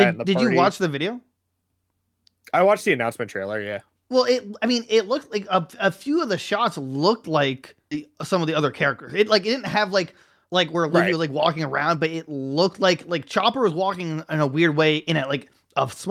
that. Did, did party. you watch the video? I watched the announcement trailer. Yeah. Well, it. I mean, it looked like a, a few of the shots looked like the some of the other characters. It like it didn't have like like where Luffy right. was like walking around, but it looked like like Chopper was walking in a weird way in it like a small